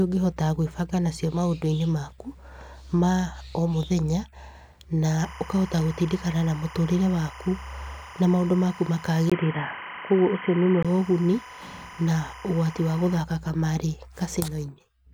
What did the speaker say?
ũngĩhota gwĩbanga nacio maũndũ-inĩ maku ma o mũthenya. Na ũkahota gũtindĩkana na mũtũrĩre waku, na maũndũ maku makagĩrĩra. Koguo ũcio nĩ ũmwe wa ũguni, na ũgwati wa gũthaka kamarĩ kacino-inĩ.